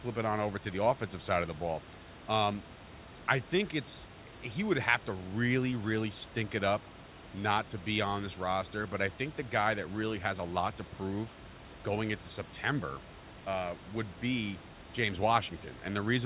flip it on over to the offensive side of the ball. Um, I think it's he would have to really, really stink it up not to be on this roster. But I think the guy that really has a lot to prove going into September uh, would be James Washington. And the reason